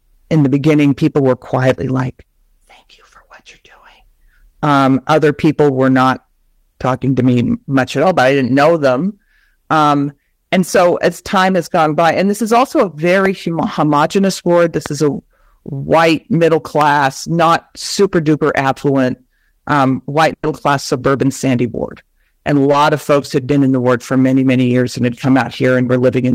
in the beginning, people were quietly like, "Thank you for what you're doing." Um, other people were not talking to me much at all, but I didn't know them. Um, and so, as time has gone by, and this is also a very hum- homogenous ward. This is a white middle class, not super duper affluent um, white middle class suburban Sandy Ward. And a lot of folks had been in the ward for many, many years and had come out here and were living in